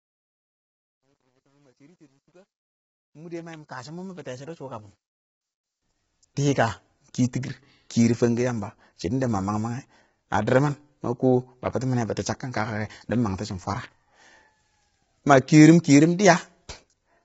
mʊ dʊrbʊtɔ mɪn mə shərɪ shər dɪ chʊkkə ə, mɔ mʊ dɛ mə yɪn ɪng kasɔ mɔ mɪ bɪtɛ shɪ dʊ shʊ kəm, tɪkə kɛ tɪkɪr fɪrɪ kʊwɪ ɪng yəmbə, shɪdo də məng məngyɛ, ə dɪɪrr mɪn mə kɔɔ mə bɪtɪmɪnɛ bɪttɔ shəkkɪn kəkə yɛ dɪng məngtɪshɪm fwərə mə kɛrɪn kɛrɪm dɪyə